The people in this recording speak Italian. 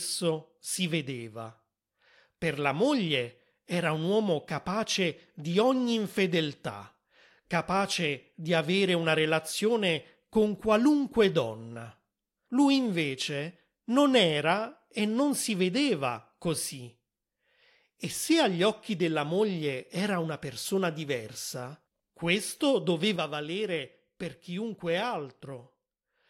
stesso si vedeva. Per la moglie era un uomo capace di ogni infedeltà, capace di avere una relazione con qualunque donna lui invece non era e non si vedeva così. E se agli occhi della moglie era una persona diversa, questo doveva valere per chiunque altro.